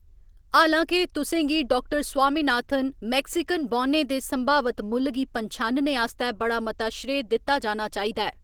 हालां के, तुसें गी, डाक्टर स्वामीनाथन, मैक्सिकन बौनें दे संभावत मुल्ल गी पन्छानने आस्तै बड़ा मता श्रेय दित्ता जाना चाहिदा ऐ।